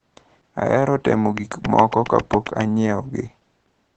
Ahero temo gikmoko kapok anyiewogi.